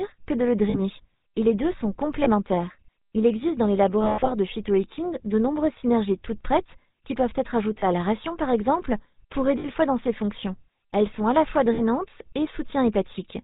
que de le drainer. Et les deux sont complémentaires. Il existe dans les laboratoires de phytoéquines de nombreuses synergies toutes prêtes qui peuvent être ajoutées à la ration par exemple pour aider le foie dans ses fonctions. Elles sont à la fois drainantes et soutien hépatique.